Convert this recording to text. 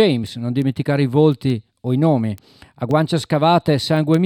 James, non dimenticare i volti o i nomi. A guancia scavata e sangue